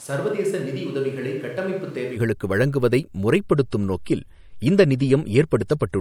சர்வதேச நிதியுதவிகளை கட்டமைப்புத் தேவைகளுக்கு வழங்குவதை முறைப்படுத்தும் நோக்கி்ல் இந்த நிதியம் ஏற்படுத்தப்பட்டு்ள்ளது.